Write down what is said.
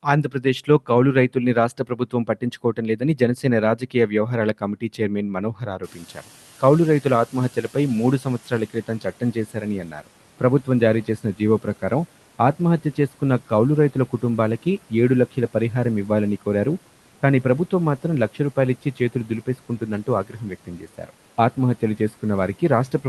ఆంధ్రప్రదేశ్లో కౌలు రైతుల్ని రాష్ట్ర ప్రభుత్వం పట్టించుకోవటం లేదని జనసేన రాజకీయ వ్యవహారాల కమిటీ చైర్మన్ మనోహర్ ఆరోపించారు కౌలు రైతుల ఆత్మహత్యలపై మూడు సంవత్సరాల క్రితం చట్టం చేశారని అన్నారు ప్రభుత్వం జారీ చేసిన జీవో ప్రకారం ఆత్మహత్య చేసుకున్న కౌలు రైతుల కుటుంబాలకి ఏడు లక్షల పరిహారం ఇవ్వాలని కోరారు కానీ ప్రభుత్వం మాత్రం లక్ష రూపాయలిచ్చి చేతులు దులిపేసుకుంటుందంటూ ఆగ్రహం వ్యక్తం చేశారు ఆత్మహత్యలు చేసుకున్న వారికి రాష్ట్ర ప్రభుత్వం